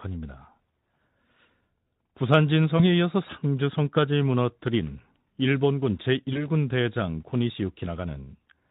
김석환입니다. 부산 진성에 이어서 상주성까지 무너뜨린 일본군 제1군 대장 코니시 유키나가는